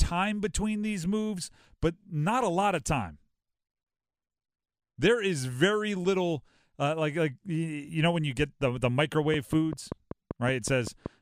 time between these moves, but not a lot of time. There is very little, uh, like like you know when you get the the microwave foods, right? It says